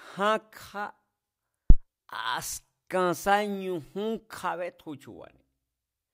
jyán kja askan sá ñujún kjabetju chu̱ba̱ne̱,